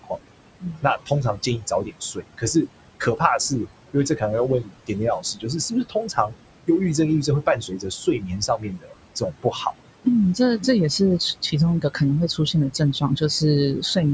况，嗯，那通常建议早点睡。可是可怕是，因为这可能要问点点老师，就是是不是通常忧郁症、抑郁症会伴随着睡眠上面的这种不好？嗯，这这也是其中一个可能会出现的症状，就是睡眠